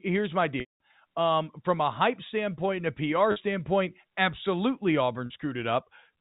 here's my deal. Um, from a hype standpoint and a PR standpoint, absolutely Auburn screwed it up